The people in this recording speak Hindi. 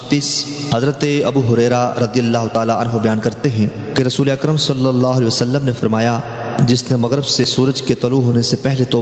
हज़रत अबू हुरेरा रदी अल्लाह तह बयान करते हैं कि रसूल अक्रम सल्लल्लाहु ने फरमाया जिसने मगरब से सूरज के तलु होने से पहले